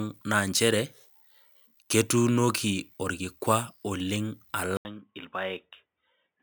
naa nchere ketuunoki olkikwa oleng' alang' ilpaek,